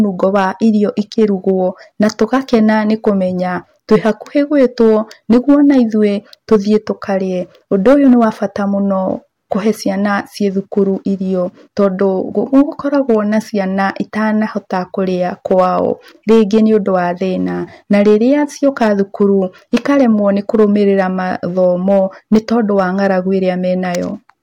mũnungo wa irio ikĩrugwo, na tũgakena nĩkũmenya twĩhakuhĩ gwĩtwo, nĩguo onaithuĩ tũthiĩ tũkarĩe. Ũndũ ũyũ nĩ wabata mũno kũhe ciana ciĩthukuru irio, tondũ nĩgũkoraqwo na ciana itanahota kũrĩa kwao, rĩngĩ nĩũndũ wa thĩna, na rĩrĩa cioka thukuru, ikaremwo nĩkũrũmĩrĩra mathomo nĩtondũ wa ng'aragu ĩrĩa menayo.